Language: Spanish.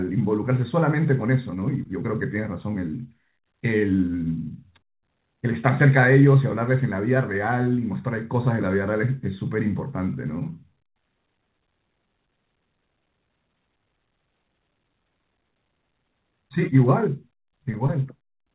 al involucrarse solamente con eso, ¿no? Y yo creo que tienes razón, el, el, el estar cerca de ellos y hablarles en la vida real y mostrarles cosas de la vida real es súper importante, ¿no? Sí, igual, igual.